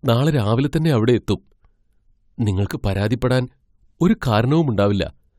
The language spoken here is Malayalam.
നാളെ രാവിലെത്തന്നെ അവിടെ എത്തും, നിങ്ങൾക്ക് പരാതിപ്പെടാൻ ഒരു കാരണവുമുണ്ടാവില്ല,